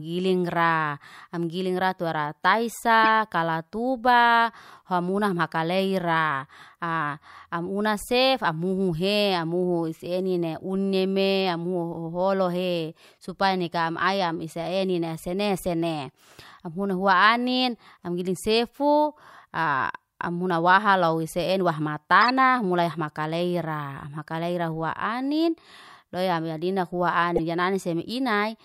gilingra. Am gilingra, tura tai sa, kalatuba, hamuna ham kaleira. Aaa am unas se fahamuhue, amuhus senine. Uni me, amholo he, supaya ne am ayam isaenine sene sene. Abua huna anin, am giling sefu aa amuna wahaloy se eni wahamatana, mulai makaleira. Makaleira hua anin loya am adina hua anin, ya nani semi inay.